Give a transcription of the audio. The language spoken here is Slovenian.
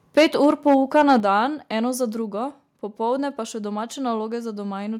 Pet ur pouka na dan, eno za drugo, popoldne pa še domače naloge za doma in